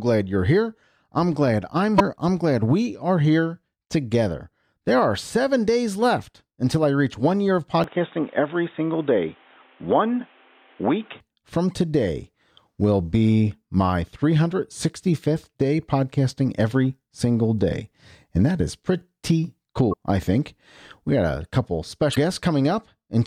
glad you're here. I'm glad I'm here. I'm glad we are here together. There are seven days left until I reach one year of podcasting every single day. One week from today will be my 365th day podcasting every single day. And that is pretty cool, I think. We got a couple special guests coming up into